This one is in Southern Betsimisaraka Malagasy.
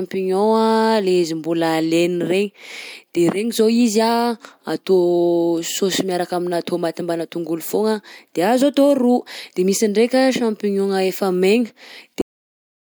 champignon anh le izy mbola lena regny, de regny izao izy anh atao saosy miaraka aminà tômaty mbanà tongolo foagna de azo atao ro, de misy ndraika champignon-gna efa maigna